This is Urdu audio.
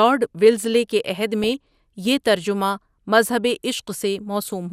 لارڈ ولزی کے عہد میں یہ ترجمہ مذہبِ عشق سے موسوم